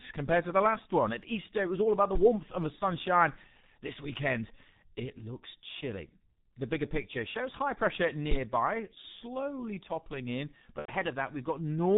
compared to the last one. At Easter, it was all about the warmth and the sunshine. This weekend, it looks chilly. The bigger picture shows high pressure nearby, slowly toppling in, but ahead of that, we've got northerly